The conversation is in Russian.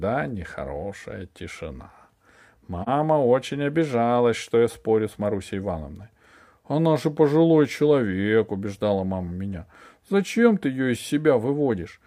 нехорошая тишина. Мама очень обижалась, что я спорю с Марусей Ивановной. «Она же пожилой человек», — убеждала мама меня. «Зачем ты ее из себя выводишь?